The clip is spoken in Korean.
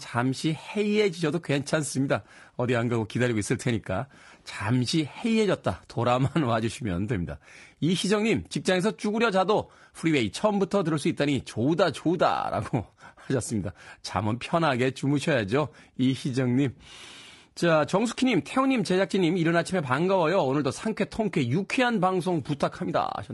잠시 해이해지셔도 괜찮습니다. 어디 안 가고 기다리고 있을 테니까, 잠시 해이해졌다 돌아만 와주시면 됩니다. 이희정님 직장에서 쭈그려 자도 프리웨이 처음부터 들을 수 있다니 좋다, 좋다. 라고 하셨습니다. 잠은 편하게 주무셔야죠. 이희정님 자, 정수키님, 태호님, 제작진님, 이른 아침에 반가워요. 오늘도 상쾌, 통쾌, 유쾌한 방송 부탁합니다. 하셨는데,